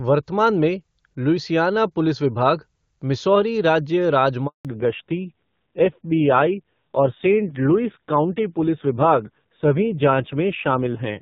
वर्तमान में, Louisiana police विभाग, मिसौरी राज्य राजमार्ग गश्ती, एफ़बीआई, और सेंट लुइस काउंटी पुलिस विभाग, सभी जांच में शामिल हैं।